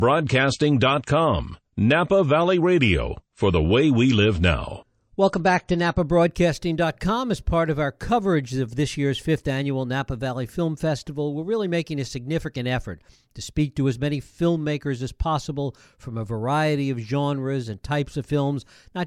NapaBroadcasting.com, Napa Valley Radio, for the way we live now. Welcome back to NapaBroadcasting.com. As part of our coverage of this year's fifth annual Napa Valley Film Festival, we're really making a significant effort to speak to as many filmmakers as possible from a variety of genres and types of films, not